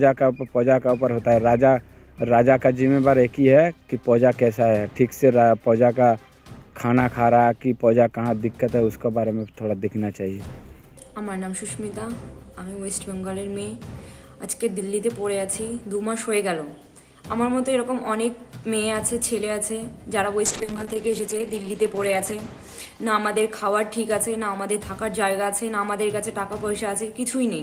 का ऊपर पौजा का ऊपर होता है राजा राजा का जिम्मेवार एक ही है कि पौजा कैसा है ठीक से पौजा का खाना खा रहा कि पौजा कहाँ दिक्कत है उसके बारे में थोड़ा दिखना चाहिए আমার नाम सुस्मिता हमें वेस्ट बेंगल मे आज के दिल्ली से पड़े মাস मास हो गल মতো এরকম अनेक मे आले आज আছে যারা ওয়েস্ট বেঙ্গল থেকে এসেছে দিল্লিতে না আমাদের খাওয়ার ঠিক আছে না আমাদের থাকার জায়গা আছে না আমাদের কাছে টাকা পয়সা আছে কিছুই নেই